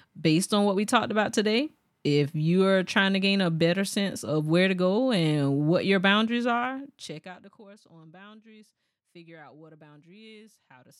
based on what we talked about today, if you are trying to gain a better sense of where to go and what your boundaries are, check out the course on boundaries, figure out what a boundary is, how to